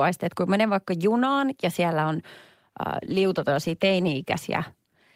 että kun menen vaikka junaan ja siellä on äh, liuta tällaisia teini-ikäisiä